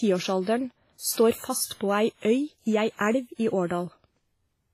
tiårsalderen står fast på ei øy i ei elv i Årdal.